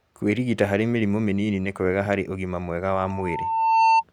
Kũĩrigita harĩ mĩrimũ mĩnini nĩ kwega harĩ ũgima mwega wa mwĩrĩ